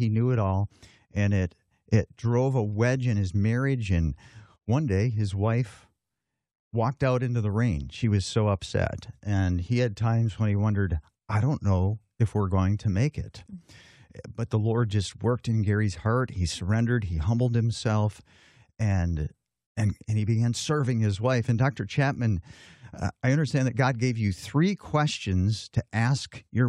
he knew it all. And it, it drove a wedge in his marriage. And one day his wife walked out into the rain. She was so upset. And he had times when he wondered, I don't know if we're going to make it. Mm-hmm but the Lord just worked in Gary's heart. He surrendered, he humbled himself, and and and he began serving his wife. And Dr. Chapman, uh, I understand that God gave you three questions to ask your